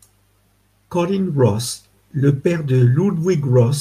Colin Ross, le père de Ludwig Ross